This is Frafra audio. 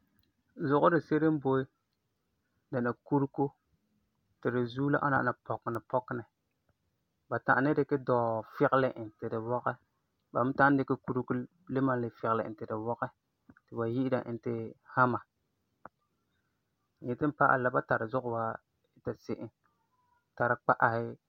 Zugɔ di se'ere n boi, dɛna kurego ti de zuo la ana ŋwana pɔkinɛ pɔkinɛ. Ba ta'am ni dikɛ dɔɔ figelɛ e ti di wɔgɛ, ba me ta'am dikɛ kurego le malum figelɛ e ti di wɔgɛ, ti ba yi'ira e ti hammar. N yeti n pa'alɛ la ba tari zugɔ wa ita se'em, tara kpa'asi